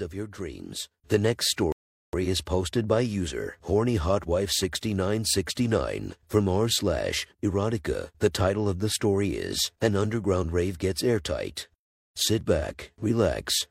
of your dreams. The next story is posted by user Horny Hot Wife 6969 from r slash erotica. The title of the story is An Underground Rave Gets Airtight. Sit back, relax,